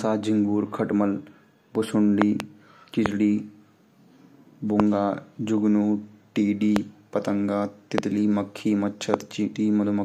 कू नाम- मकडी, मक्खी, मचछर, तिलचटा, चींटी, तितली, पंतगा, बीटल,